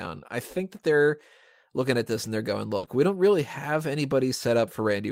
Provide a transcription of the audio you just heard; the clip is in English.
down. I think that they're looking at this and they're going, look, we don't really have anybody set up for Randy